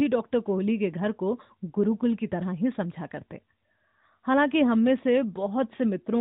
doctor Kohli के घर को गुरुकुल की तरह ही समझा करते हालांकि हम में से बहुत से मित्रों